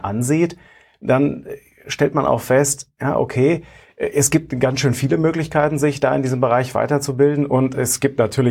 ansieht, dann äh, stellt man auch fest, ja, okay, es gibt ganz schön viele Möglichkeiten, sich da in diesem Bereich weiterzubilden. Und es gibt natürlich